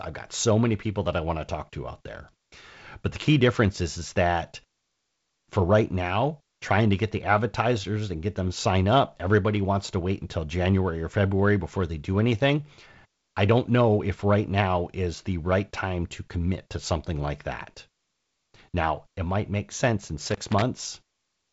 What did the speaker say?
I've got so many people that I want to talk to out there. But the key difference is, is that for right now, trying to get the advertisers and get them sign up, everybody wants to wait until January or February before they do anything. I don't know if right now is the right time to commit to something like that. Now, it might make sense in six months